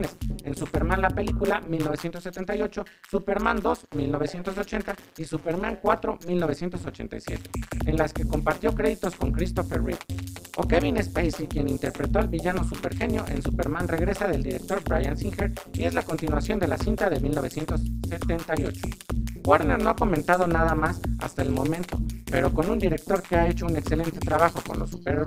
en Superman la película 1978, Superman 2 1980 y Superman 4 1987, en las que compartió créditos con Christopher Reeve, o Kevin Spacey, quien interpretó al villano supergenio en Superman Regresa del director Brian Singer y es la continuación de la cinta de 1978. Warner no ha comentado nada más hasta el momento, pero con un director que ha hecho un excelente trabajo con los superhéroes